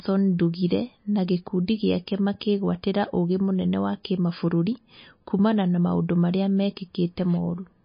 Ndugire na gĩkundi gĩake makĩgwatĩra ũgĩ mũnene wa kĩmabũrũri kumana na maũndũ marĩa mekĩkĩte moru